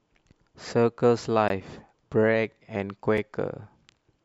Circles Life Bragg and Quaker